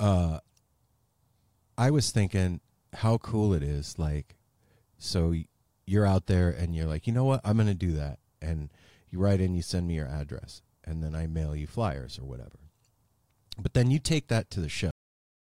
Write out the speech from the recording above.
uh I was thinking how cool it is like so you're out there and you're like, "You know what? I'm going to do that." And you write in, you send me your address, and then I mail you flyers or whatever. But then you take that to the show